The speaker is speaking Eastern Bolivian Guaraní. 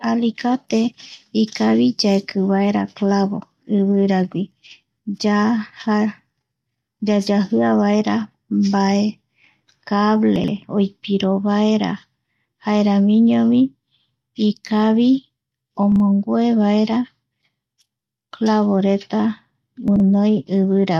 Alicate inavi yaekivaera clavos ivira gui, yaja yayajiavaera mbae cable oipiro vaera jaeramiñovi ikavi omonguevaera, clavo reta, guinoi ivirava